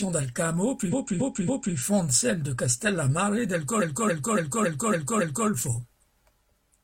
d'Alcamo puis fonde celle de Castellammare Del Golfo.